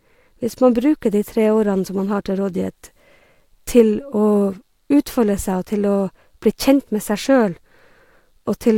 Hvis man bruker de tre årene som man har til rådighet til å utfolde seg og til å bli kjent med seg sjøl og til